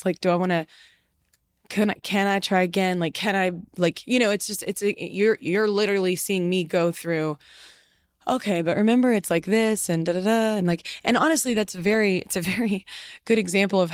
Like do I want to can I, can I try again? Like can I like you know, it's just it's a, you're you're literally seeing me go through okay, but remember it's like this and da da da and like and honestly that's very it's a very good example of